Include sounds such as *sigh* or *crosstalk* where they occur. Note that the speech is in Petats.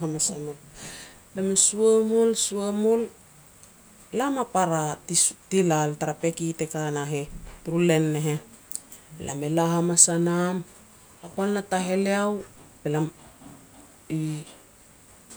hamas a mul. Lam e sua mul sua mul, lam a para ti *hesitation* lal tara peki te ka na heh turu len ne heh. Be lam e la hamas a nam, hapal na taheleo be lam i